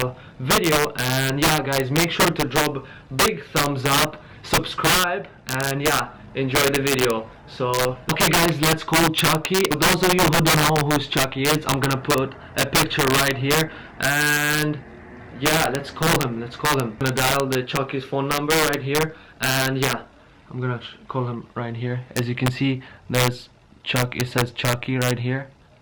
video and yeah guys make sure to drop big thumbs up subscribe and yeah enjoy the video so okay guys let's call Chucky for those of you who don't know who's Chucky is I'm gonna put a picture right here and yeah let's call him let's call him I'm gonna dial the Chucky's phone number right here and yeah I'm gonna call him right here as you can see there's Chuck it says Chucky right here